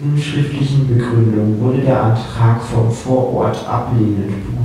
schriftlichen Begründung wurde der Antrag vom Vorort ablehnend